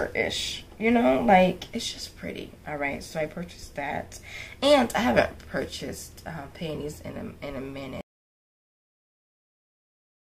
ish you know like it's just pretty all right so i purchased that and i haven't purchased uh, panties in a, in a minute